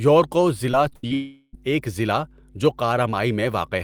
یورقؤ ضلع چین ایک ضلع جو قارامای میں واقع